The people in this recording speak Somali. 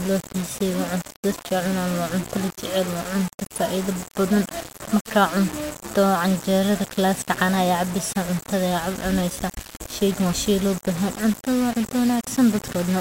qura leh u qaadata, sida canjeero la kariyey oo ay weheliyaan xalwo iyo malawax, ama rooti oo lagu shiiday subag iyo malab, waxaad kaloo awoodaa inaad cunto caafimaad qabo sida fool madax adag oo saliid, beere qajeef, iyo ukun shiilan, ama bur cad oo